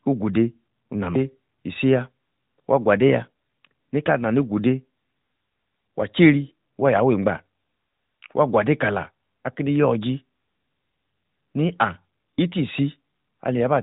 ugudei nami-isi-yah, wah-gwuadei-yah, nika-alei-nina-ni-gudei wah-jeiri, wah-yah wei-gbah, wah-gwuadei kala akeini yor-ji, ni-ah, itchi-isi, alia-bah